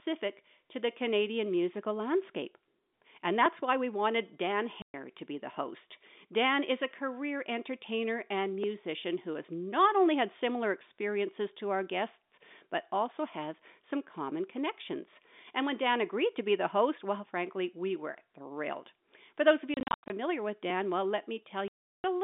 specific to the Canadian musical landscape. And that's why we wanted Dan Hare to be the host. Dan is a career entertainer and musician who has not only had similar experiences to our guests, but also has some common connections. And when Dan agreed to be the host, well, frankly, we were thrilled. For those of you not familiar with Dan, well, let me tell a